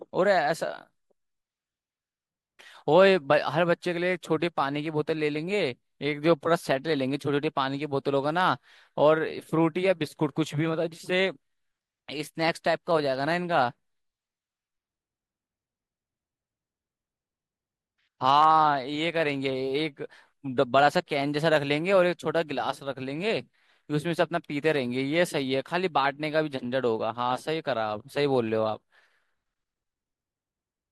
और ऐसा ओए ब, हर बच्चे के लिए एक छोटी पानी की बोतल ले लेंगे एक जो पूरा सेट ले लेंगे छोटी छोटी पानी की बोतलों का ना और फ्रूटी या बिस्कुट कुछ भी मतलब जिससे स्नैक्स टाइप का हो जाएगा ना इनका हाँ ये करेंगे एक ड- बड़ा सा कैन जैसा रख लेंगे और एक छोटा गिलास रख लेंगे उसमें से अपना पीते रहेंगे ये सही है खाली बांटने का भी झंझट होगा हाँ सही करा आप सही बोल रहे हो आप